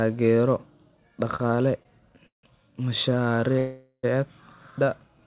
taageero dhaqaale mashaariicda